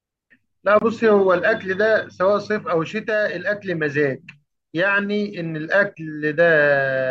لا بصي هو الأكل ده سواء صيف أو شتاء الأكل مزاج يعني إن الأكل ده